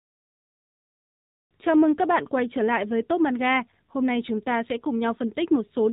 Chào mừng các bạn quay trở lại với Top Manga. Hôm nay chúng ta sẽ cùng nhau phân tích một số